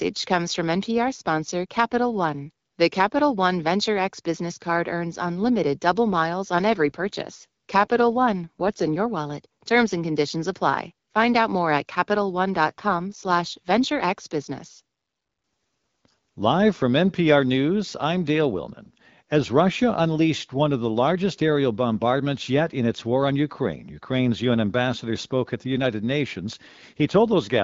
message comes from NPR sponsor Capital One. The Capital One Venture X business card earns unlimited double miles on every purchase. Capital One, what's in your wallet? Terms and conditions apply. Find out more at CapitalOne.com slash Venture X Business. Live from NPR News, I'm Dale Willman as Russia unleashed one of the largest aerial bombardments yet in its war on Ukraine. Ukraine's UN ambassador spoke at the United Nations. He told those